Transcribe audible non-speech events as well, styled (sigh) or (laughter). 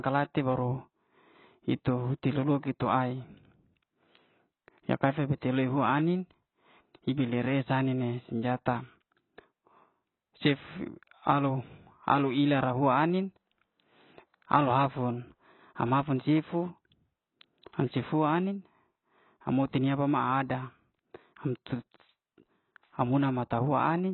baro itu ti lo lo kito a'i ya kafa fita lehu'ua ai'nin, ibe lere sani ne senjata, cef (hesitation) alo alo ila ra'hua ai'nin alo afun, ama fun cifu an cifua ai'nin amuy ti naba ma ada (hesitation) ha muna ma'tahua ai'nin